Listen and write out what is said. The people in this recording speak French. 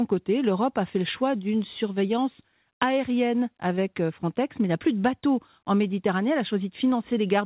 côté, l'Europe a fait le choix d'une surveillance aérienne avec euh, Frontex, mais n'a plus de bateaux en Méditerranée. Elle a choisi de financer les